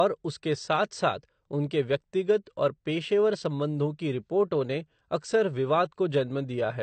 और उसके साथ साथ उनके व्यक्तिगत और पेशेवर संबंधों की रिपोर्टों ने अक्सर विवाद को जन्म दिया